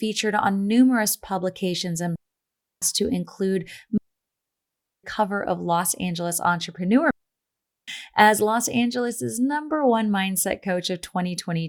featured on numerous publications and to include cover of Los Angeles Entrepreneur as Los Angeles's number one mindset coach of 2022,